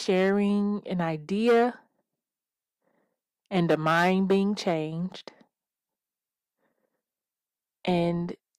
sharing an idea and a mind being changed. And